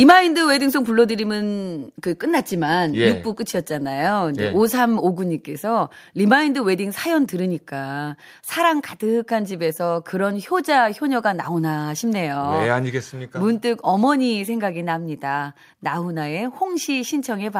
리마인드 웨딩송 불러드림은 그 끝났지만 예. 6부 끝이었잖아요. 근데 예. 5359님께서 리마인드 웨딩 사연 들으니까 사랑 가득한 집에서 그런 효자, 효녀가 나오나 싶네요. 왜 아니겠습니까? 문득 어머니 생각이 납니다. 나훈아의 홍시